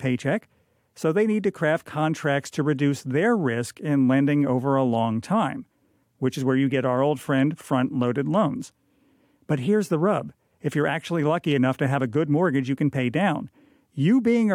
paycheck, so they need to craft contracts to reduce their risk in lending over a long time, which is where you get our old friend front loaded loans. But here's the rub if you're actually lucky enough to have a good mortgage you can pay down, you being a